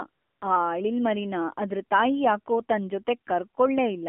ಆ ಅಳಿಲ್ಮರಿನ ಅದ್ರ್ ತಾಯಿ ಯಾಕೋ ತನ್ ಜೊತೆಗ್ ಕರ್ಕೊಳ್ಲೇ ಇಲ್ಲ.